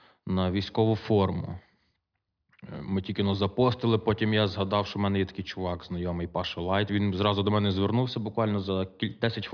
на військову форму. Е, ми тільки ну, запостили. Потім я згадав, що в мене є такий чувак, знайомий Паша Лайт. Він зразу до мене звернувся буквально за 10